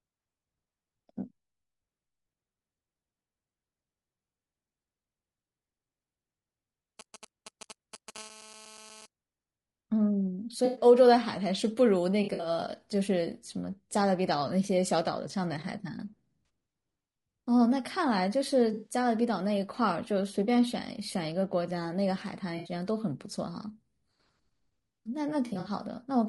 嗯，所欧洲的海滩是不如那个就是什么加勒比岛那些小岛的上的海滩。哦，那看来就是加勒比岛那一块儿，就随便选选一个国家，那个海滩际上都很不错哈。那那挺好的，那我